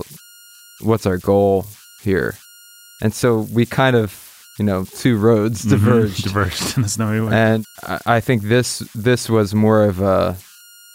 what's our goal here. And so we kind of, you know, two roads mm-hmm. diverged. Mm-hmm, diverged in the snowy way. And I, I think this this was more of a